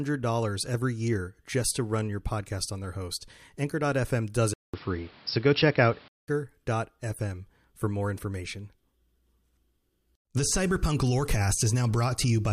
$100 every year just to run your podcast on their host. Anchor.fm does it for free. So go check out Anchor.fm for more information. The Cyberpunk Lorecast is now brought to you by